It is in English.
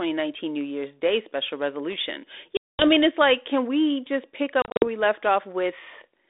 2019 New Year's Day special resolution. Yeah, mean, it's like, can we just pick up where we left off with,